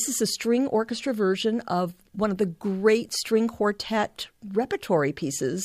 is a string orchestra version of one of the great string quartet repertory pieces,